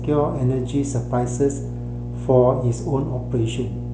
secure energy for its own operation